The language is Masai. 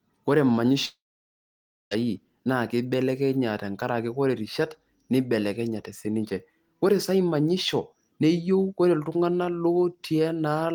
Ore manyisho saai naa keibelekenya tenkarake ore rishat neibelekenyate sii ninche. Ore saai manyisho neyieu kore iltung'anak lotii ena